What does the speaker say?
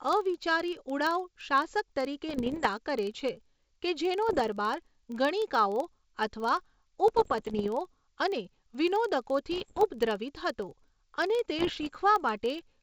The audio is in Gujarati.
અવિચારી ઉડાઉ શાસક તરીકે નિંદા કરે છે, કે જેનો દરબાર ગણિકાઓ અથવા ઉપપત્નીઓ અને વિનોદકોથી ઉપદ્રવીત હતો અને તે શીખવા માટે